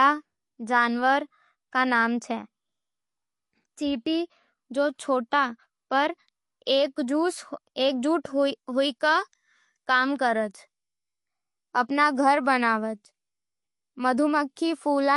जनावरां के नाम छे। चींटी, जो छोट पर एकजुट होके काम करवे, अपना घर बनावे। मधुमक्खी फूलां